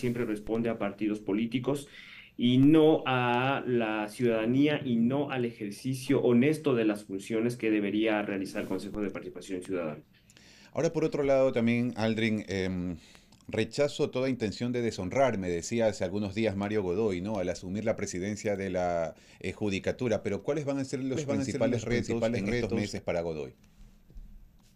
siempre responde a partidos políticos y no a la ciudadanía y no al ejercicio honesto de las funciones que debería realizar el Consejo de Participación Ciudadana. Ahora, por otro lado, también, Aldrin, em, rechazo toda intención de deshonrar, me decía hace algunos días Mario Godoy, ¿no? Al asumir la presidencia de la eh, Judicatura, pero ¿cuáles van a ser los principales retos en estos meses para Godoy?